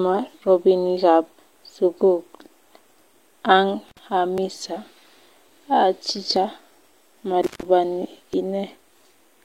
robinikab sugul, Ang Hamisa?"Achicha, malupani ine."